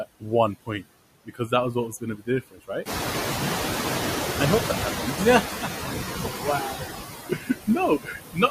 one point because that was what was going to be the difference, right? Yeah. I hope that happens. Yeah. wow. no, not